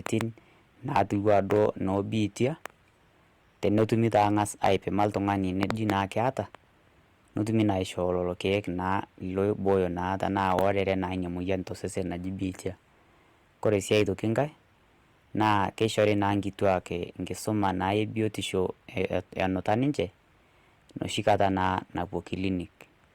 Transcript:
natiu anaa duo noo biitia, tenetumi naa ng'as aipima oltung'anani nejii naa ekeata, netumi naa loiibooyo naa tanaa eata naa ninye tosesen ina moyian naji biitia. Kore sii aitoki nkai, keishori naa nkituak enkisuma naa e biotisho enuta ninche, noshi kata naa napuo kilinik.